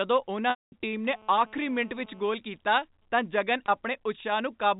ਜਦੋਂ ਉਨ੍ਹਾਂ ਟੀਮ ਨੇ ਆਖਰੀ ਮਿੰਟ ਵਿੱਚ ਗੋਲ ਕੀਤਾ ਤਾਂ ਜਗਨ ਆਪਣੇ ਉਤਸ਼ਾਹ ਨੂੰ ਕਾਬੂ